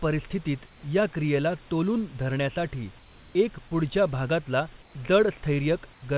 परिस्थितीत या क्रियेला तोलून धरण्यासाठी एक पुढच्या भागातला जड स्थैर्यक